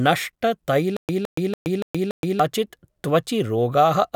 नष्टतैललेपनेन कदाचित् त्वचि रोगाः